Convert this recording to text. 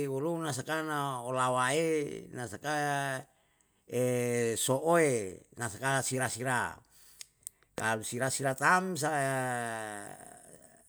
olou na sakan olawae na saka so'oena sakan sirasira, kalu sirasira tam, sae